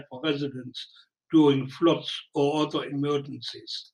for residents during floods or other emergencies.